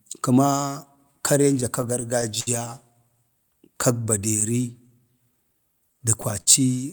karənja kak baderi, karenja kag gargajiya kag baderi, dək kwaci